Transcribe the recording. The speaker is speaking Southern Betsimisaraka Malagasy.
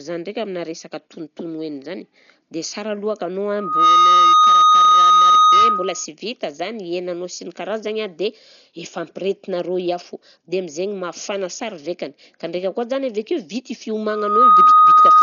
am'zany ndraika aminà resaka tonotono hena zany, dia sara alohaka anao a mbô anao hikarakara marobe mbola sy vita zany ny henanao sy ny kaarazagny a dia efa ampirehetina arô i afo, dia am'zegny mafana sara vaikany, ka ndraika koa zany avy akeo vita i fiomagnanao dia bitibitika foagna